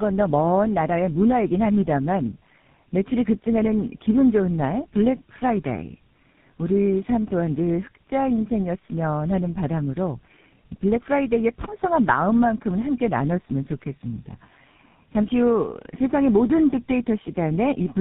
건너 먼 나라의 문화이긴 합니다만 매출이 급증하는 기분 좋은 날 블랙 프라이데이. 우리 삶 또한 늘 흑자 인생이었으면 하는 바람으로 블랙 프라이데이의 풍성한 마음만큼은 함께 나눴으면 좋겠습니다. 잠시 후 세상의 모든 빅데이터 시간에 이